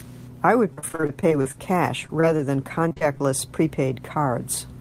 I would prefer to pay with cash rather than contactless prepaid cards.